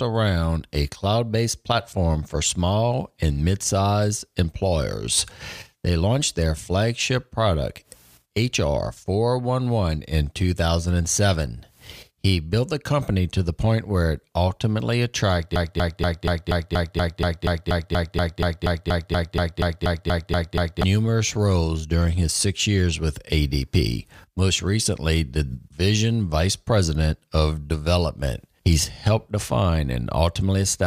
around a cloud based platform for small and mid sized employers. They launched their flagship product, HR 411, in 2007. He built the company to the point where it ultimately attracted numerous roles during his six years with ADP, most recently, the Division Vice President of Development. He's helped define and ultimately